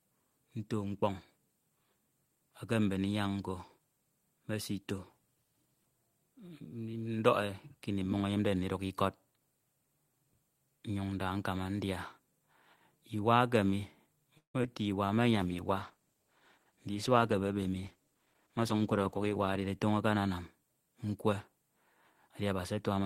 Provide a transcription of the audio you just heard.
nto mkpọñ eke mben inyañ nko mesito e ndọk e kini mmoñ enyemde ndiduk ikọd nnyin nda nkama ndia. Iwa eke mi mmoto iwa mmayam iwa, nte isua eke ebebe mj mokud iwa edide toño akananam nkwe edi. Abasi atua